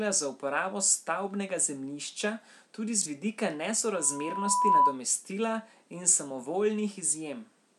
za uporabo stavbnega zemljišča, tudi z vidika nesorazmernosti nadomestila in samovoljnih izjem.